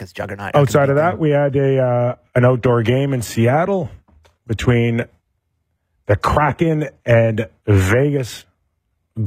juggernaut. Outside of that, them. we had a uh, an outdoor game in Seattle between the Kraken and Vegas